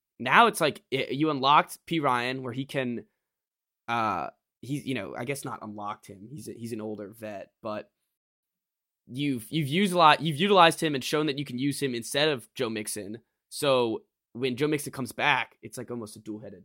now it's like it, you unlocked Perine where he can, uh, he's, you know, I guess not unlocked him. He's, a, he's an older vet, but you've, you've used a lot, you've utilized him and shown that you can use him instead of Joe Mixon. So when Joe Mixon comes back, it's like almost a dual headed,